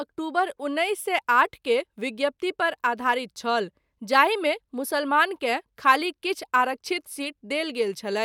अक्टूबर उन्नैस सए आठ के विज्ञप्ति पर आधारित छल जाहिमे मुसलमानकेँ खाली किछु आरक्षित सीट देल गेल छलैक।